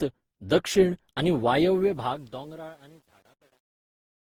दक्षिण आनी वायव्य भाग दोंगराळ आनी झाडांपेडांनी सुपीक आसा.